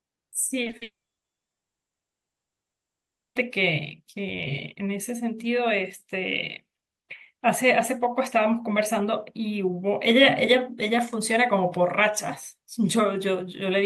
Sí, fíjate que, que en ese sentido, este, hace, hace poco estábamos conversando y hubo, ella, ella, ella funciona como por rachas. Yo, yo, yo le